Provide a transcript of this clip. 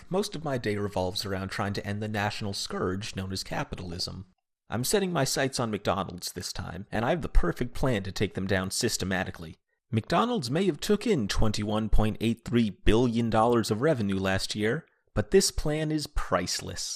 most of my day revolves around trying to end the national scourge known as capitalism. I'm setting my sights on McDonald's this time, and I have the perfect plan to take them down systematically. McDonald's may have took in $21.83 billion of revenue last year, but this plan is priceless.